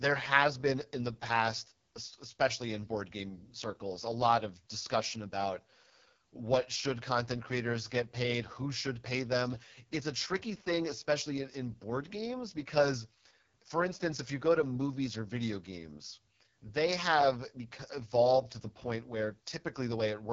there has been in the past, especially in board game circles, a lot of discussion about what should content creators get paid who should pay them it's a tricky thing especially in, board games because for instance if you go to movies or video games they have evolved to the point where typically the way it